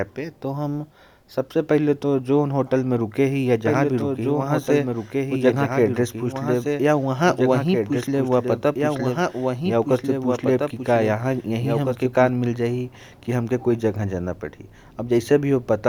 पर लेनी हो, तो जो होटल में या जिस जगह पर रुके हैं, वहां से जानकारी लेनी चाहिए। और वहां जाकर पूरी जानकारी अच्छे से लेकर, अपना ड्राइविंग लाइसेंस दिखाकर आसानी से कार किराए पर ले सकते